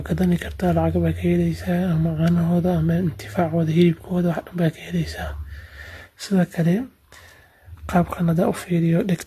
gadani kartaa lacag aa kaheleysaa ama canohooda, intificaada, hilibkooda wax badan baa kaheleysaa. Sida kale qaabkaan hadaan ufiriyo dagta